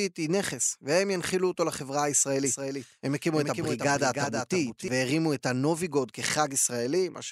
היא נכס, והם ינחילו אותו לחברה הישראלית. הם הקימו את הבריגדה התרבותית, והרימו את הנוביגוד כחג ישראלי, מה